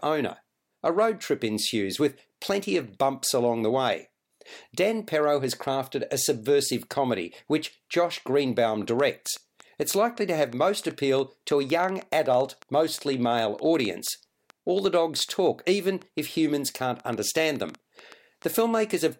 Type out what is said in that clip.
owner. A road trip ensues with plenty of bumps along the way. Dan Perro has crafted a subversive comedy, which Josh Greenbaum directs. It's likely to have most appeal to a young adult, mostly male audience. All the dogs talk, even if humans can't understand them. The filmmakers have